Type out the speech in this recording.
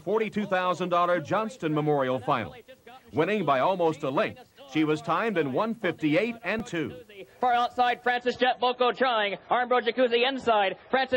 $42,000 Johnston Memorial Final. Winning by almost a length, she was timed in 158 and 2. Far outside, Frances Jet Boko trying. Armbro Jacuzzi inside. Frances